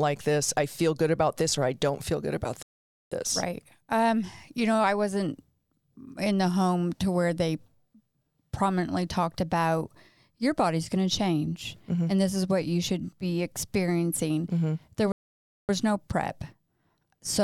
like this, I feel good about this or I don't feel good about this. Right. Um, you know, I wasn't in the home to where they prominently talked about your body's going to change mm-hmm. and this is what you should be experiencing. Mm-hmm. There was no prep.